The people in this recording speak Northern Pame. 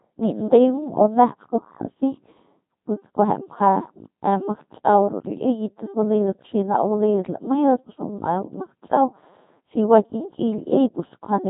ni ndeung u nep asi pik mjau me ma gatsau ru liyet baledat si nau baledat lamedat pus me ma gatsau si gua kiñkiy liy pus juande